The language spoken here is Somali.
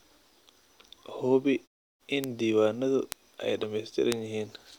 Hubi in diiwaanadu ay dhammaystiran yihiin.